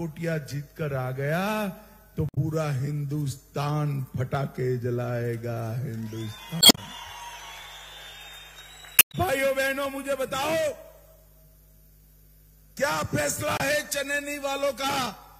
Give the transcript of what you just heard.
कोटिया जीत कर आ गया तो पूरा हिंदुस्तान फटाके जलाएगा हिंदुस्तान भाइयों बहनों मुझे बताओ क्या फैसला है चनैनी वालों का